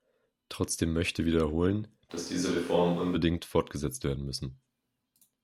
Trotzdem möchte wiederholen, dass diese Reformen unbedingt fortgesetzt werden müssen.